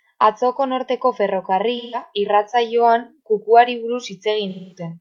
Atzoko Norteko Ferrokarrila irratsaioan, kukuari buruz hitz egin zuten.